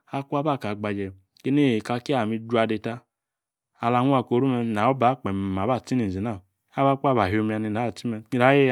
Akung aba aka gbaje kini kaka ame ijuadeta ala nua koru me̱ naba kpeem aba tsi ninzi na. Abakpa ba hihiom ya nena atsi me̱ kina yioye